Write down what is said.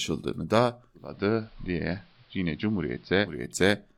çalışıldığını da vurguladı diye Yine Cumhuriyet'te